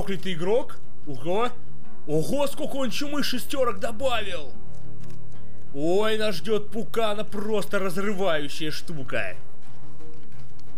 Проклятый игрок. Ого. Ого, сколько он чумы шестерок добавил. Ой, нас ждет пукана, просто разрывающая штука.